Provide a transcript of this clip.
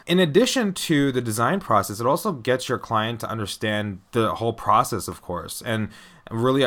In addition to the design process, it also gets your client to understand the whole process, of course. And really